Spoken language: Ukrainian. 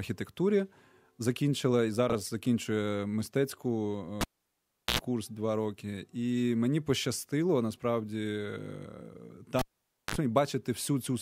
архітектурі. Закінчила і зараз закінчує мистецьку, курс два роки, і мені пощастило насправді там присутнім, бачити всю цю